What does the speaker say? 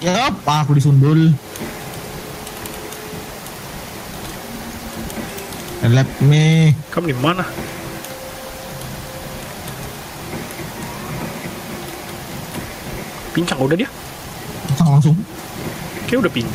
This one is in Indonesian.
ya apa aku disundul Let me. Kamu di mana? Pincang udah dia? Pincang langsung. Oke udah pincang.